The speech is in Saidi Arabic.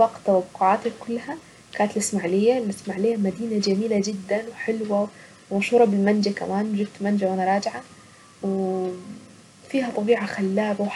لعبة الدمينو اكتر لعبة حلوة ومسلية وبتبقى حلوة لما نبقى فريق كبير ويبقى فيها خسارة وفيها تنافس